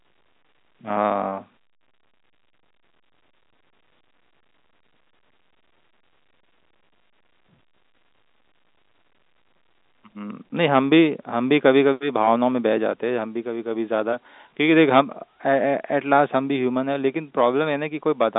हाँ हम्म, नहीं हम भी हम भी कभी कभी भावनाओं में बह जाते हैं हम भी कभी कभी ज़्यादा क्योंकि देख हम एट लास्ट हम भी ह्यूमन है लेकिन प्रॉब्लम है ना कि कोई